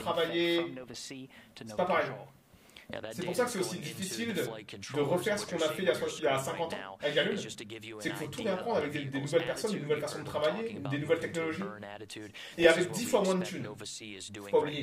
travailler. C'est pas pareil. C'est pour ça que c'est aussi difficile de refaire ce qu'on a fait il y a, il y a 50 ans avec la Lune. C'est qu'il faut tout réapprendre avec des, nouvelles personnes, des nouvelles personnes de travailler, des nouvelles technologies, et avec 10 fois moins de thunes. Faut pas oublier,